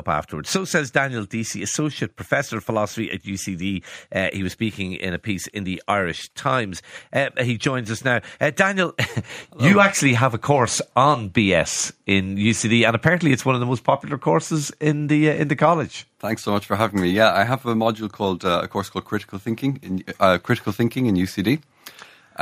up afterwards. So says Daniel Deasy, Associate Professor of Philosophy at UCD. Uh, he was speaking in a piece in the Irish Times. Uh, he joins us now. Uh, Daniel, you actually have a course on BS in UCD, and apparently it's one of the most popular courses in the, uh, in the college. Thanks so much for having me. Yeah, I have a module called uh, a course called Critical Thinking in uh, Critical Thinking in UCD